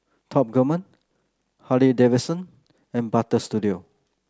Top Gourmet Harley Davidson and Butter Studio